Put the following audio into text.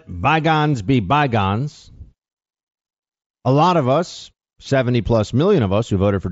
bygones be bygones. A lot of us, 70 plus million of us who voted for